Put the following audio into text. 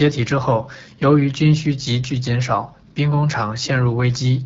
体之后，由于军需急剧减少，兵工厂陷入危机